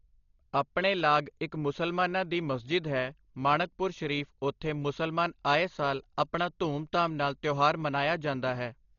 ਆਪਣੇ ਲਾਗ ਇੱਕ ਮੁਸਲਮਾਨਾਂ ਦੀ ਮਸਜਿਦ ਹੈ ਮਾਣਕਪੁਰ ਸ਼ਰੀਫ਼ ਉੱਥੇ ਮੁਸਲਮਾਨ ਆਏ ਸਾਲ ਆਪਣਾ ਧੂਮ ਧਾਮ ਨਾਲ ਤਿਉਹਾਰ ਮਨਾਇਆ ਜਾਂਦਾ ਹੈ।